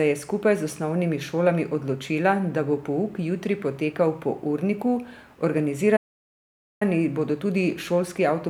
je skupaj z osnovnimi šolami odločila, da bo pouk jutri potekal po urniku, organizirani bodo tudi šolski